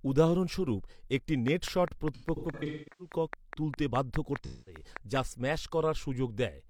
উদাহরণস্বরূপ, একটি net shot প্রতিপক্ষকে শাটলকক তুলতে বাধ্য করতে যা স্ম্যাশ করার সুযোগ দেয়।